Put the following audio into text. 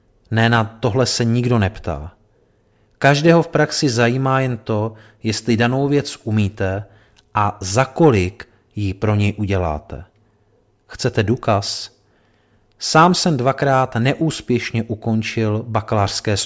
Ne, na tohle se nikdo neptá. Každého v praxi zajímá jen to, jestli danou věc umíte a za kolik ji pro něj uděláte. Chcete důkaz? Sám jsem dvakrát neúspěšně ukončil bakalářské